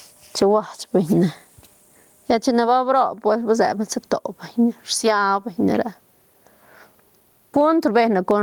chehuas beñ ne lla chine ba brobne pues va se beñ se to beñ ne rsia beñ nera gunt rbe con